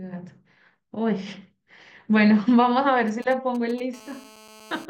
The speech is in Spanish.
God. Uy. Bueno, vamos a ver si la pongo en lista.